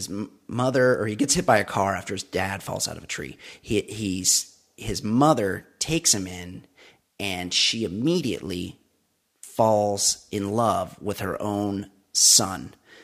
His mother, or he gets hit by a car after his dad falls out of a tree. He, he's his mother takes him in, and she immediately falls in love with her own son.